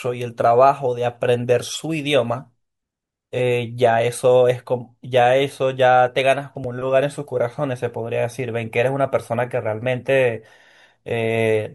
y el trabajo de aprender su idioma, eh, ya eso es como, ya eso ya te ganas como un lugar en sus corazones, se podría decir. Ven que eres una persona que realmente eh,